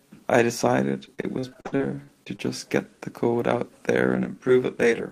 I decided it was better to just get the code out there and improve it later.